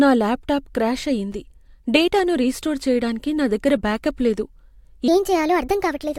నా laptop crash అయింది, డేటాను రీస్టోర్ చేయడానికి నా దగ్గర బ్యాకప్ లేదు, ఏం చెయ్యాలో అర్ధం కావట్లేదు!